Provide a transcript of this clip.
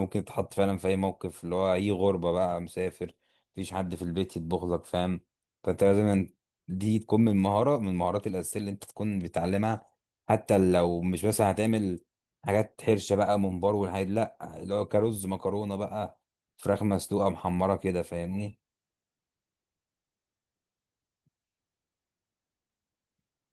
ممكن تتحط فعلا في اي موقف اللي هو اي غربة بقى مسافر مفيش حد في البيت يطبخ لك فاهم فانت لازم ان- دي تكون من مهارة من المهارات الاساسية اللي انت تكون بتعلمها حتى لو مش مثلا هتعمل حاجات حرشة بقى ممبار والحاجات لا اللي هو كرز مكرونة بقى فراخ مسلوقة محمرة كده فاهمني